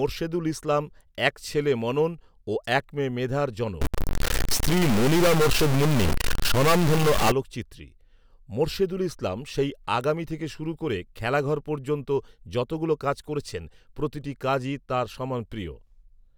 মোরশেদুল ইসলাম এক ছেলে মনন ও এক মেয়ে মেধার জনক৷ স্ত্রী মুনিরা মোশের্দ মুন্নী সনামধন্য আলোকচিত্রী৷ মোরশেদুল ইসলাম সেই ‘আগামী’ থেকে শুরু করে ‘খেলাঘর’ পর্যন্ত যতগুলো কাজ করেছেন প্রতিটি কাজই তাঁর সমান প্রিয়